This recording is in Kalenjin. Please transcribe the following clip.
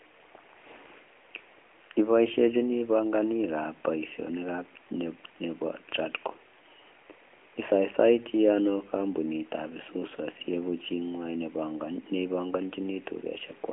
Ipaishechinii panganik ab paishonik ab nepo tradco isasaitinii anoo kampuniit ab isuzu asieku chitnywa nee panganjinii tukoshek